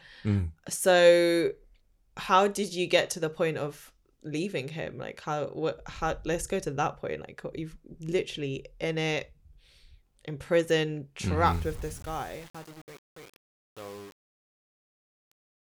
mm. so how did you get to the point of leaving him like how what how let's go to that point like you've literally in it in prison trapped mm. with this guy how did you break free so I